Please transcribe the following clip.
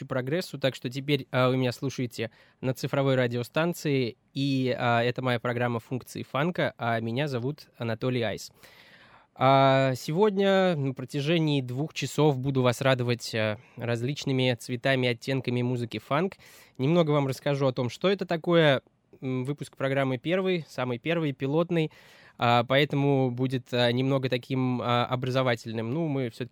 прогрессу, так что теперь а, вы меня слушаете на цифровой радиостанции, и а, это моя программа «Функции фанка», а меня зовут Анатолий Айс. А сегодня на протяжении двух часов буду вас радовать а, различными цветами, оттенками музыки фанк. Немного вам расскажу о том, что это такое, выпуск программы первый, самый первый, пилотный, а, поэтому будет а, немного таким а, образовательным. Ну, мы все-таки